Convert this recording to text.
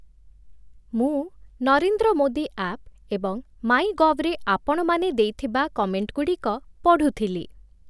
ମୁଁ 'ନରେନ୍ଦ୍ର ମୋଦୀ ଆପ୍' ଏବଂ 'MyGov' ରେ ଆପଣମାନେ ଦେଇଥିବା କମେଣ୍ଟଗୁଡ଼ିକ ପଢ଼ୁଥିଲି ।